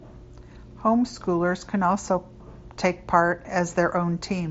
Home-schoolers can also take part as their own team.